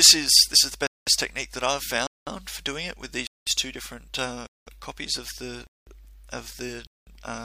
this is this is the best technique that I've found for doing it with these two different uh, copies of the of the um,